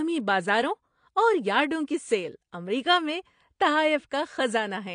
بازاروں اور یارڈوں کی سیل امریکہ میں تحائف کا خزانہ ہیں۔